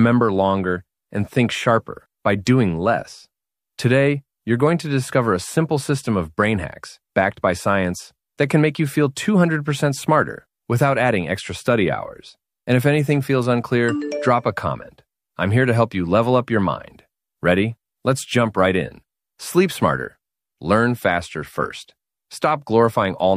remember longer, and think sharper by doing less? Today, you're going to discover a simple system of brain hacks, backed by science, that can make you feel 200% smarter without adding extra study hours. And if anything feels unclear, drop a comment. I'm here to help you level up your mind. Ready? Let's jump right in. Sleep smarter. Learn faster first. Stop glorifying